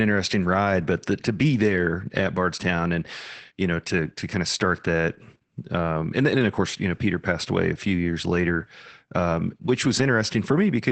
interesting ride, but the, to be there at Bardstown and you know to to kind of start that, um, and then and of course you know Peter passed away a few years later, um, which was interesting for me because